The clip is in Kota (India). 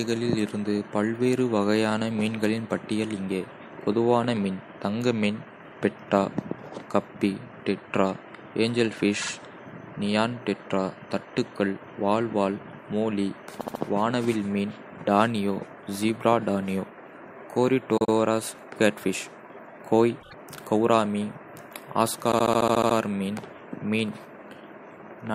வகைகளிலிருந்து பல்வேறு வகையான மீன்களின் பட்டியல் இங்கே: பொதுவான மீன் தங்கமீன் பெட்டா (சியாமீஸ் சண்டை மீன்) guppy tetra angelfish neon tetra தட்டுகள் வாள்வால் மோலி வானவில் மீன் danio (zebra danio) corydoras catfish koi gourami oscar மீன் மீன்